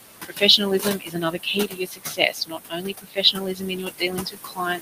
Professionalism is another key to your success, not only professionalism in your dealings with clients, but